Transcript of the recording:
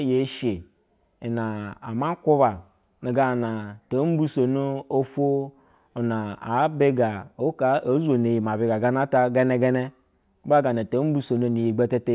ye she ina ama hyba gana to mbe sono oto na abbiga wohoa ozono yi ma bigata genegene ma gana to mbisoniyi gbetete